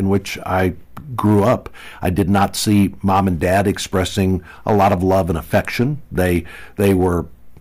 in which I grew up. I did not see mom and dad expressing a lot of love and affection. They they were